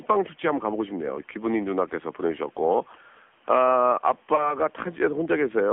찐빵 축제 한번 가보고 싶네요. 기분인 누나께서 보내주셨고. 아, 아빠가 타지에서 혼자 계세요.